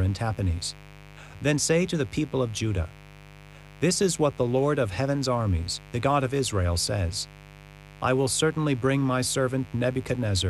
in Tahpanhes. Then say to the people of Judah, This is what the Lord of heaven's armies, the God of Israel, says. I will certainly bring my servant Nebuchadnezzar,